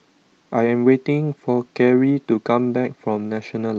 I am waiting for Kerry to come back from National